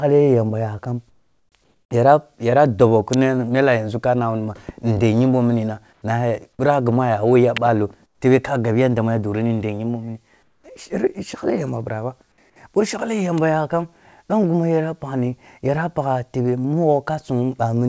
ye yamba yak am, yara yara adobo ki mele yanzu ka nu wani ma nde yimbo mini na na bira guru aga wayi a balo tebe ka gab yadda mma duri ni nde yunbo mini shagle yamba bira ba. Bo shagle yamba yakam, dom gumu yara pakj ni, yara pakha tebe mogho ka sung ba mini